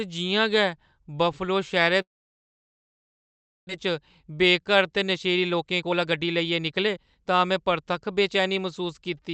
जि'यां गै बफलो शैह्‌रै च बेघर ते नशेड़ी लोकें कोला गड्डी लेइयै निकले तां में परतक्ख बेचैनी मसूस कीती।